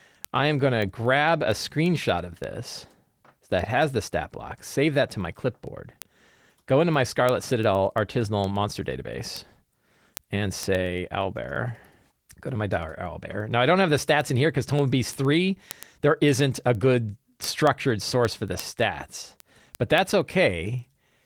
I am going to grab a screenshot of this that has the stat block, save that to my clipboard, go into my Scarlet Citadel artisanal monster database, and say owl bear. Go to my dire owl bear. Now, I don't have the stats in here because Tome of Beast 3, there isn't a good structured source for the stats. But that's okay